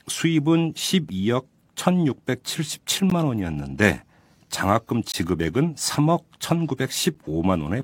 수입은 12억 1,677만 원이었는데 장학금 지급액은 3억 1,915만 원에